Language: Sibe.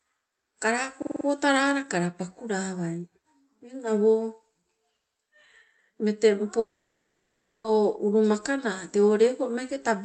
kalapo tala laka pakulawai eng awo metempo ulumakana tewo lepo meeke tabang